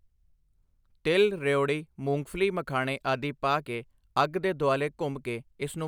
ਤਿਲ ਰਿਊੜੀ ਮੂੰਗਫਲੀ ਮਖਾਣੇ ਆਦਿ ਪਾ ਕੇ ਅੱਗ ਦੇ ਦੁਆਲੇ ਘੁੰਮ ਕੇ ਇਸ ਨੂੰ